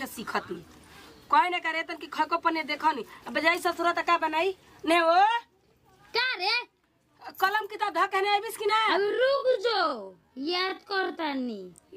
खे सीखती कोई ना करे तन की खको पने देखो नी अब जाई ससुरा तक बनाई ने ओ का रे कलम की किताब धक है अबिस की ना अब रुक जो याद करता नी